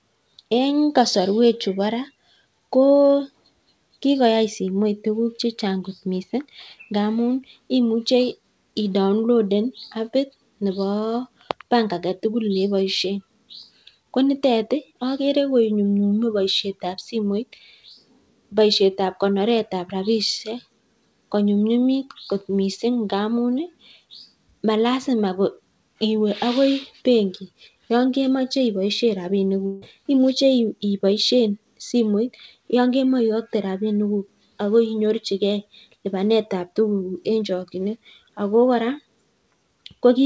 En kasarwek chu bo Ra kikoyai simoit tukuk chechang missing ngamun imuche ih download abit nebo Bank aketugul neboisien komitet ih agere konyumnyume baisietab simoit boisietab konoretab rabisiek konyunyumit kot missing ngamun ih malasima iwe akoi bengi Yoon kemoche iwe akoi bengi Yoon kemoche ibaishen rabinik Imuche ibaishen simoit Yoon kemoche iakte rabinik kuk asinyorchike libanetab tuguk en chakchinet Ako kora